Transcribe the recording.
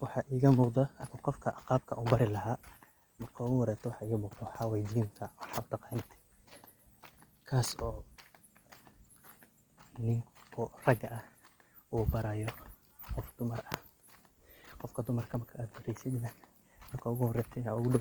waxaa iiga muqdaa qofka qaabka aan u bari lahaa, marka ugu horeeso waxa iiga muuqdo waxa waye gym ka waxaa u taqaanid kaas oo ninka rag ah uu baraayo qof dumar ah . Qofka dumarka marka aad bareysid nah marka ugu horeetein aad u